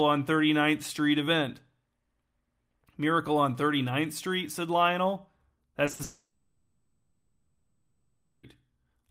on 39th Street event. Miracle on 39th Street, said Lionel. That's the